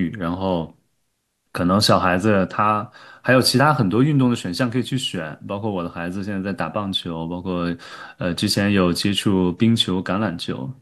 郁，然后可能小孩子他还有其他很多运动的选项可以去选，包括我的孩子现在在打棒球，包括呃之前有接触冰球、橄榄球，